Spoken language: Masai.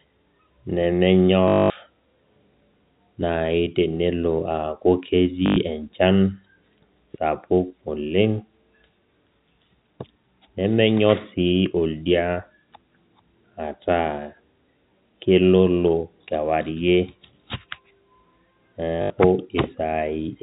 nemenyor nai tenelo aku ketii enchan sapuk oleng, nemenyor si oldia ataa keloolo kewarie, neeku isaai